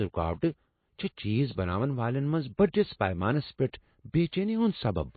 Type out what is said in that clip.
رٗكاوٹہٕ چھِ چیز بناون والین منز بڈِس پیمانس پیٹھ بے چینی ہُند سبب۔